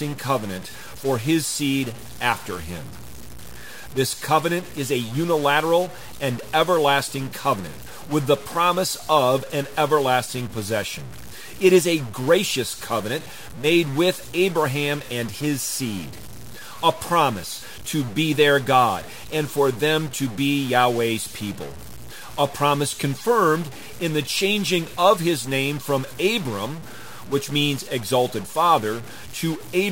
covenant for his seed after him. This covenant is a unilateral and everlasting covenant with the promise of an everlasting possession. It is a gracious covenant made with Abraham and his seed, a promise to be their God and for them to be Yahweh's people, a promise confirmed in the changing of his name from Abram, which means exalted father, to